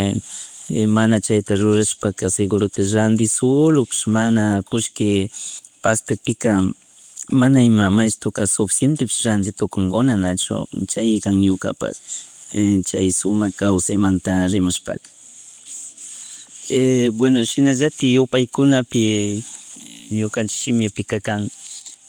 mana chayta rurashpaka segurotik randishsolopish mana kushki pagtapika mana ima may ratoka suficientepish randin tukun kuna nachu chay kan ñukapak, chay sumak kawsaymanta rimashpaka. Bueno shinallatik yupaykunapi ñukanchik shimipika kan